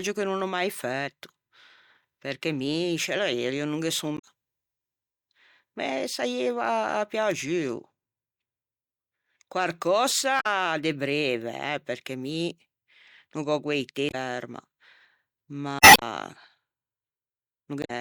che no ò mai fæto perché mi in sce l'aereo no ghe son Me saieiva piaxuo. Quarcösa de breve eh perché mi no gh'ò guæi testa ferma ma no ghe anæta.